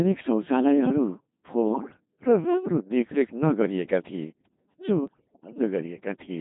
शौचालयहरू फोहोर र राम्रो देखरेख नगरिएका थिए, जो बन्द गरिएका थिए।